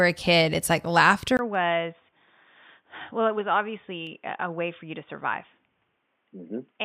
a kid, it's like laughter was, well, it was obviously a, way for you to survive, mm-hmm.